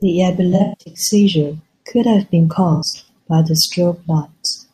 The epileptic seizure could have been cause by the strobe lights.